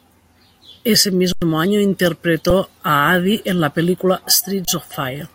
Ese mismo año interpretó a Addie en la película "Streets of Fire".